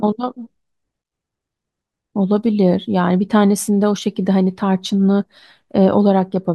onu Olabilir. Yani bir tanesinde o şekilde hani tarçınlı e, olarak